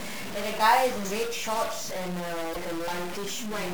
and the guy is in red shorts and uh like a lightish blue